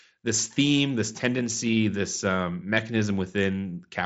this theme this tendency this um, mechanism within